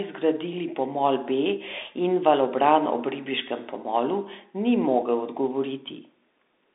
zgradili pomol B in valobran ob ribiškem pomolu, ni mogel odgovoriti.